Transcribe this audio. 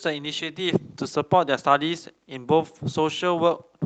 the initiative to support their studies in both social work